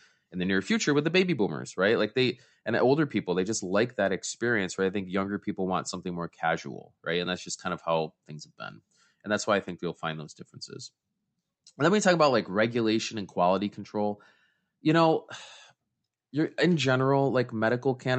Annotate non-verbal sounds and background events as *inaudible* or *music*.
in the near future with the baby boomers, right? Like they and older people, they just like that experience, right? I think younger people want something more casual, right? And that's just kind of how things have been and that's why I think you'll find those differences. And then we talk about like regulation and quality control. You know, *sighs* you're in general like medical